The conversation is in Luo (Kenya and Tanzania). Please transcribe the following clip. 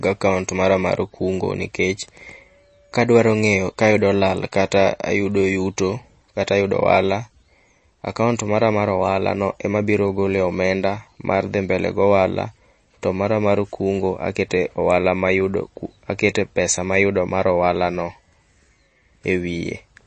gakaont mara mar kungo nikech, kadwaro ng'eyo kayudo lal kata ayudo yuto kata ayudo ohala, akaont mara mar ohala no ema abiro goloe omenda mar dhi mbele goala to mara mar kungo akete ohala mayudo akete pesa mayudo mar ohala no, ewiye